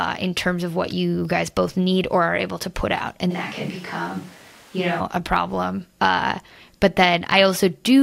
in terms of what you guys both need or are able to put out, and that can become, you know, a problem. Uh, but then I also